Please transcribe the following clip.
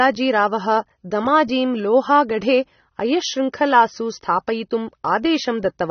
बालाजीरावः दमाजीं लोहागढे अयश्शृङ्खलासु स्थापयितुम् आदेशं दत्तवान्।